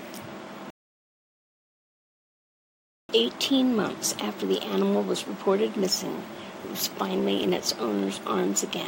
Eighteen months after the animal has been reported missing it was finally in its owner's arms again.